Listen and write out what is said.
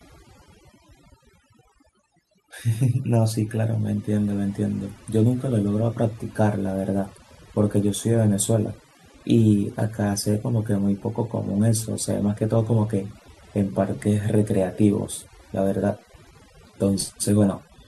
No, sí, claro, me entiendo, lo entiendo. Yo nunca lo he logrado practicar, la verdad, porque yo soy de Venezuela y acá se ve como que muy poco común eso, o sea, más que todo como que en parques recreativos, la verdad. Entonces, bueno,